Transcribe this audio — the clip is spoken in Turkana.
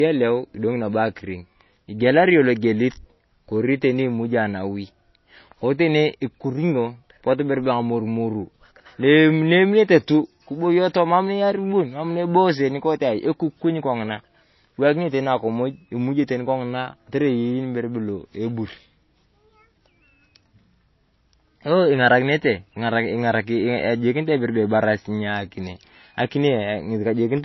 eleu, idong’i nabo akiring. Igilari yong logilit kori teni imuji anawi, teni ikuring’o potuu ibere bee ng’amorumoru. Eeeh emin minute tu emam nyiaribun. Emam nyebose nyikote ai ekukuny kung’ina. Iwakini yong tani nakimuj, imujio tani kong'ina kotere eyei ibere bee ng’ibur. kajokonit ayong ibere bee ibarasil nyaa akinee. Akinee ngesi kajokinitor,